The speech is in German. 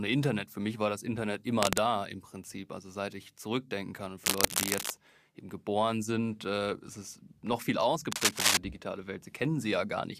Internet. Für mich war das Internet immer da im Prinzip. Also seit ich zurückdenken kann und für Leute, die jetzt eben geboren sind, äh, ist es noch viel ausgeprägter, diese digitale Welt. Sie kennen sie ja gar nicht